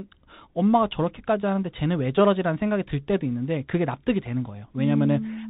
엄마가 저렇게까지 하는데 쟤는 왜 저러지라는 생각이 들 때도 있는데 그게 납득이 되는 거예요. 왜냐면은 음.